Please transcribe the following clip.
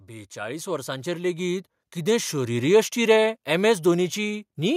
बेचाळीस वर्सांचेर लेगीत कितें शरीरयश्टी रे ऍम. ऍस. धोनीची, न्ही?